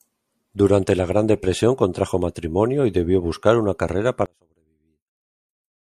Durante la Gran Depresión contrajo matrimonio y debió buscar una carrera para sobrevivir.